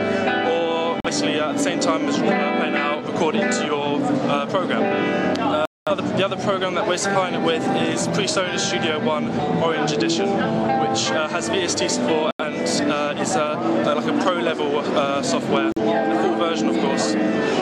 basically at the same time as playing out, according to your uh, program. Uh, another, the other program that we're supplying it with is PreSonus Studio One Orange Edition, which uh, has VST support and uh, is like a pro level uh, software, the full version of course. Uh,